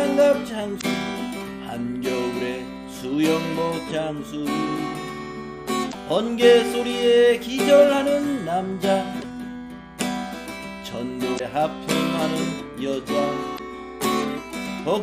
털장갑 장수 한겨울에 수영복 장수 번개 소리에 기절하는 남자 천둥 하품하는 여자